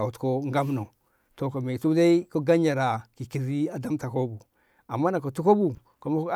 hawat ko gomino ka metu dai ka ganyara hawot ko kizi bu amma na ka tuko bu ka lomit ko har